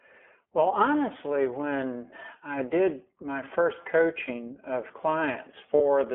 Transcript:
Well, honestly, when I did my first coaching of clients for the